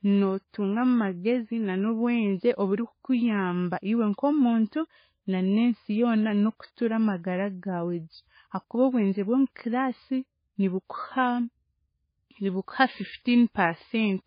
nootunga amagezi na n'obwengye oburikukuyamba iwe nk'omuntu na n'ensi yoona n'okutuura amagara gaawe gye ahaakuba obwengye bw'omu class nibukuha, nibukuha fifteen percent